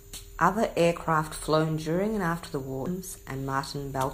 Other aircraft flown during and after the war Blenheims, and Martin